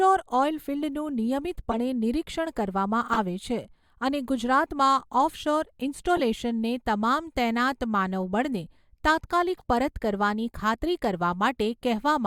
oil ફિલ્ડનું નિયમિતપણે નિરીક્ષણ કરવામાં આવે છે અને ગુજરાતમાં ઑફશોર ઇન્સ્ટોલેશનને તમામ તૈનાત માનવબળને તાત્કાલિક પરત કરવાની ખાતરી કરવા માટે કહેવામાં